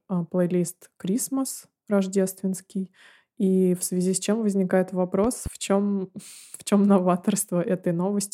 плейлист «Christmas» рождественский и в связи с чем возникает вопрос, в чем, в чем новаторство этой новости,